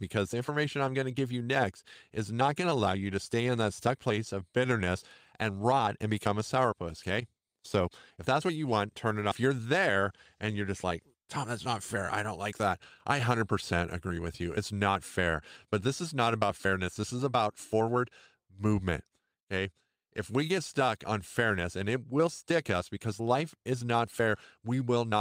because the information I'm going to give you next is not going to allow you to stay in that stuck place of bitterness and rot and become a sourpuss. Okay. So if that's what you want, turn it off. if you're there and you're just like, Tom, that's not fair. I don't like that. I 100% agree with you. It's not fair. But this is not about fairness. This is about forward movement. Okay. If we get stuck on fairness, and it will stick us because life is not fair, we will not